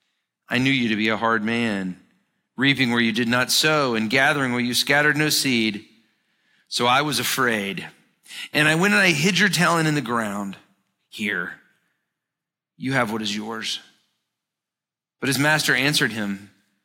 I knew you to be a hard man, reaping where you did not sow, and gathering where you scattered no seed. So I was afraid. And I went and I hid your talent in the ground. Here, you have what is yours. But his master answered him,